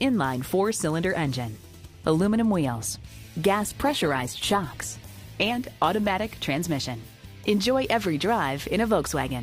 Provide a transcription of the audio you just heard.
inline four cylinder engine, aluminum wheels, gas pressurized shocks, and automatic transmission. Enjoy every drive in a Volkswagen.